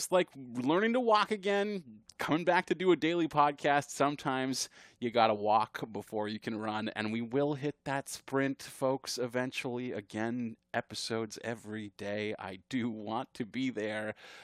like learning to walk again coming back to do a daily podcast. Sometimes you got to walk before you can run, and we will hit that sprint, folks, eventually. Again, episodes every day. I do want to be there,